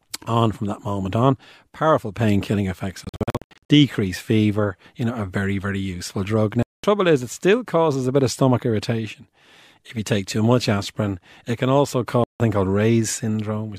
on from that moment on. Powerful pain killing effects as well. Decrease fever, you know, a very, very useful drug. Now, trouble is, it still causes a bit of stomach irritation. If you take too much aspirin, it can also cause thing called Reye's syndrome, which